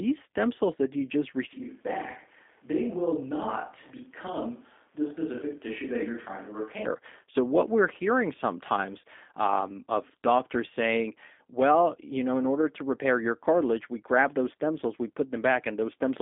these stem cells that you just received back, they will not become the specific tissue that you're trying to repair. So, what we're hearing sometimes um, of doctors saying, well, you know, in order to repair your cartilage, we grab those stem cells, we put them back, and those stem